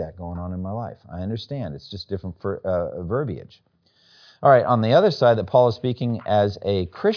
that going on in my life. I understand. It's just different for, uh, verbiage. All right, on the other side that Paul is speaking as a